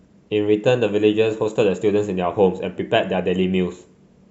in return the villagers hosted the students in their homes and prepared their daily meals